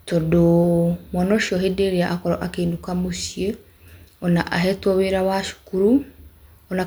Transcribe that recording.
tondũ mwana ũcio hĩndĩ ĩrĩa akorwo akĩinũka mũciĩ, ona ahetwo wĩra wa cukuru, ona